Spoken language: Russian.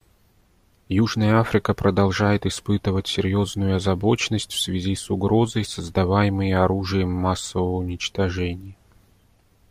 Южная Африка продолжает испытывать серьезную озабоченность в связи с угрозой, создаваемой оружием массового уничтожения.